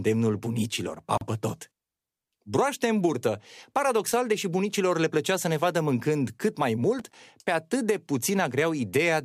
îndemnul bunicilor, papă tot. Broaște în burtă. Paradoxal, deși bunicilor le plăcea să ne vadă mâncând cât mai mult, pe atât de puțin agreau ideea